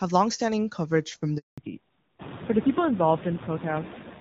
have long-standing coverage from the DP. For the people involved in the protests,